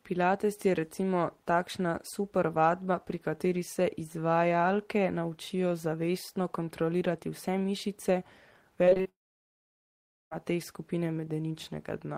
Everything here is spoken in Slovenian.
Pilates je recimo takšna super vadba, pri kateri se izvajalke naučijo zavestno kontrolirati vse mišice, velik na teh iz skupine medeničnega dna.